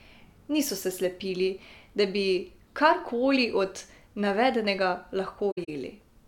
Niso se slepili, da bi karkoli od navedenega lahko ujeli.